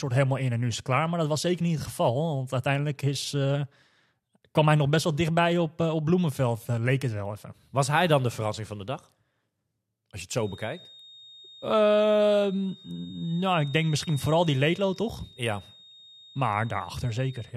stort helemaal in en nu is het klaar. Maar dat was zeker niet het geval. Want uiteindelijk is, eh, kwam hij nog best wel dichtbij op, eh, op Bloemenveld, eh, leek het wel even. Was hij dan de verrassing van de dag? Als je het zo bekijkt. Ehm, nou, ik denk misschien vooral die Leedlo, toch? Ja. Maar daarachter zeker,